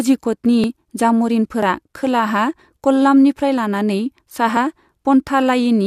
कझिक'डनि जाम'रिनफोरा खोलाहा कल्लामनिफ्राय लानानै साहा पन्थालायिनी